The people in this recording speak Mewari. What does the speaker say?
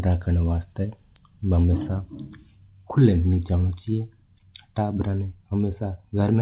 राखणो चाहवो। बारां उगाडो नी जावणो चावो तांबरा रा ध्यान